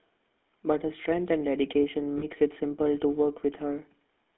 but her strength and dedication makes IT simple to work with her